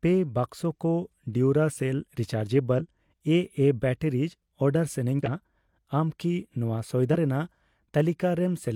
ᱯᱮ ᱵᱟᱠᱥᱚ ᱠᱚ Duracell rechargeable AA batteries order ᱥᱟᱱᱟᱧ ᱟᱢ ᱠᱤ ᱱᱚᱣᱟ ᱥᱚᱭᱫᱟ ᱨᱮᱱᱟᱜ ᱛᱟᱹᱞᱤᱠᱟ ᱨᱮᱢ